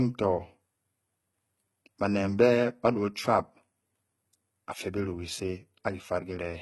tour baned